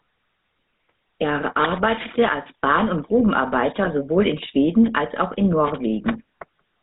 Er arbeitete als Bahn- und Grubenarbeiter sowohl in Schweden als auch in Norwegen.